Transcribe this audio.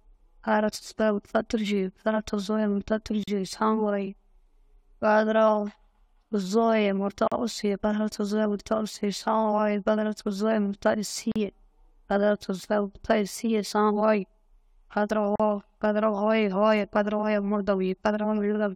kadara tuzoo ye murta tûrusuu ye kadara tuzoo murta tûrusuu saã foo ye kadara tuzoo ye murta wussu ye kadara tuzoo ye murta wussu ye saã foo kadara tuzoo ye murta yîsii ye kadara tuzoo ye murta yîsii ye saã foo. Kadara foo kadara ye foo kadara ye murdom ye kadara foo ye murdom